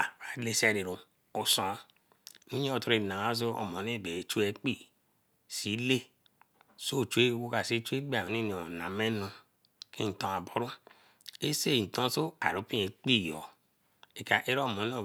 osun nere otori nah omo bae chuey ekpee si lay, so chuey ewo ka si chuey ekpee yon namenu nton aboru. Nsiton so aru pee ekpeeyo, eka ara omoni